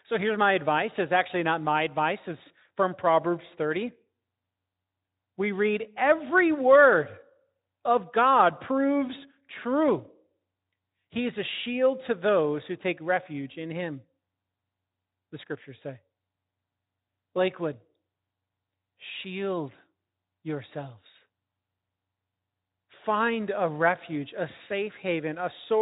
So here's my advice. It's actually not my advice, it's from Proverbs 30. We read, Every word of God proves true. He is a shield to those who take refuge in him, the scriptures say. Lakewood, shield yourselves. Find a refuge, a safe haven, a source